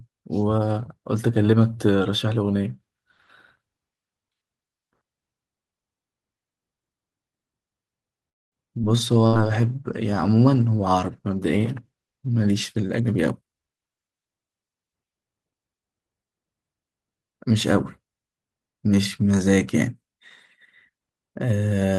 وقلت أكلمك ترشح لي أغنية بص هو أنا بحب يعني عموما هو عربي مبدئيا ماليش في الأجنبي أوي مش أوي مش مزاج يعني